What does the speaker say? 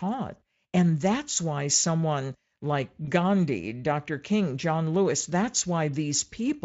taught. And that's why someone like Gandhi, Dr. King, John Lewis. That's why these people